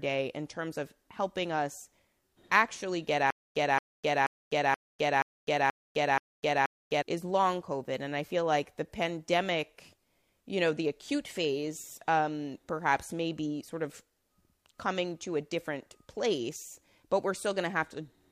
day in terms of helping us actually get out is long COVID. And I feel like the pandemic, you know, the acute phase um, perhaps maybe sort of coming to a different place, but we're still going to have to